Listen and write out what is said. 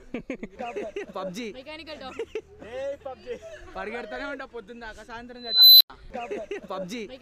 PUBG mechanical PUBG పరిగెడతానే ఉంటా పొద్దున్న దాకా సాయంత్రం పబ్జి